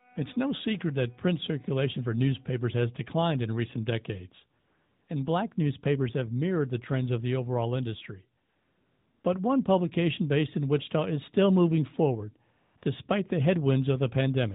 It's no secret that print circulation for newspapers has declined in recent decades, and black newspapers have mirrored the trends of the overall industry. But one publication based in Wichita is still moving forward, despite the headwinds of the pandemic.